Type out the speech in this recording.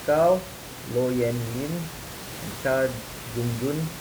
Kow Low Yen Ling and Chay Jung Jun